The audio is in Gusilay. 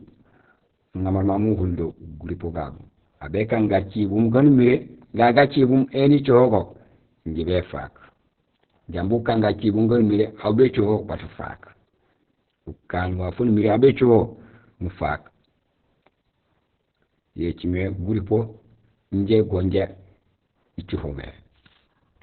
naŋa maal mamu uwuhul do guripo gagu, aw békaan gacibum gaan umiré gagé gacibum éni écoho go injé béfaak. Jambi ukaan gacibum gaan umiré aw bécoho go bat ufaak; ukaan waaf waan umiré aw bécoho wo nufaak. Yo écimé guripo injé go inja icoho mé.